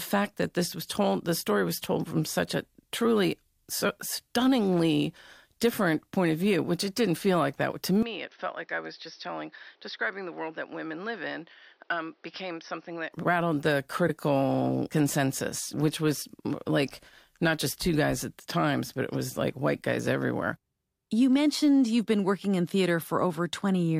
fact that this was told, the story was told from such a truly so stunningly different point of view, which it didn't feel like that. To me, it felt like I was just telling, describing the world that women live in, um, became something that rattled the critical consensus, which was like not just two guys at the times, but it was like white guys everywhere. You mentioned you've been working in theater for over 20